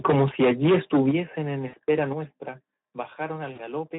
como si allí estuviesen en espera nuestra, bajaron al galope